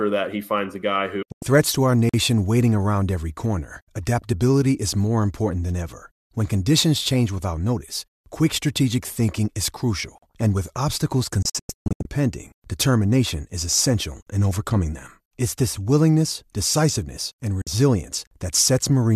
that he finds a guy who. threats to our nation waiting around every corner, adaptability is more important than ever. When conditions change without notice, quick strategic thinking is crucial, and with obstacles consistently impending, determination is essential in overcoming them. It's this willingness, decisiveness, and resilience that sets Marines